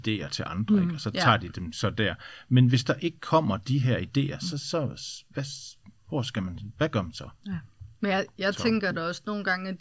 idéer til andre, mm, ikke? og så tager de dem så der. Men hvis der ikke kommer de her idéer, så, så hvad, hvor skal man, hvad gør man så? Ja. Men jeg, jeg tænker da også nogle gange, at